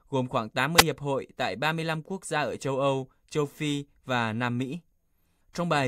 gồm khoảng 80 hiệp hội tại 35 quốc gia ở châu Âu, châu Phi và Nam Mỹ. Trong bài